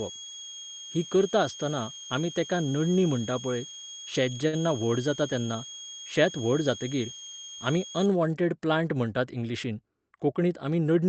ही करता आसतना, आमी तेका नडणी म्हणटा पळय, शेत जेन्ना व्हड जाता तेन्ना, शेत व्हड जातकीर, आमी अनवॉण्टेड प्लाण्ट म्हणटात इंग्लिशींत, कोंकणीत आमी नडणी